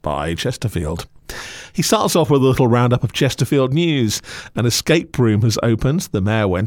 by Chesterfield. He starts off with a little roundup of Chesterfield news. An escape room has opened. The mayor went